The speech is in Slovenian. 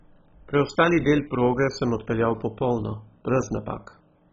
Preostali del proge sem odpeljal popolno, brez napak.